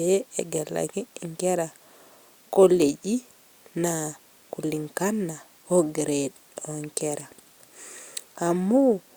peegekali nkeraa kolegii, naa kulingana oo grade enkera amu